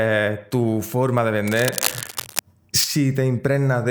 eh, tu forma de vender. Si te impregnas de